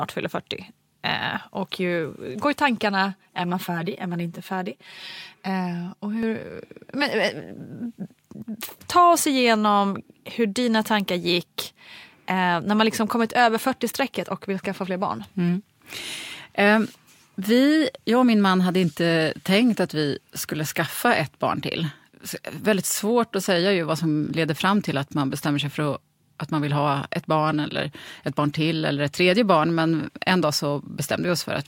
fyller 40. Eh, och ju, går i tankarna, är man färdig, är man inte färdig? Eh, och hur, men, men, eh, ta oss igenom hur dina tankar gick eh, när man liksom kommit över 40-strecket och vill skaffa fler barn? Mm. Eh, vi, jag och min man hade inte tänkt att vi skulle skaffa ett barn till. Väldigt svårt att säga ju vad som leder fram till att man bestämmer sig för att, att man vill ha ett barn eller ett barn till eller ett tredje barn. Men en dag så bestämde vi oss för att